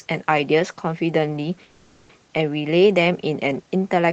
and ideas confidently and relay them in an intellectual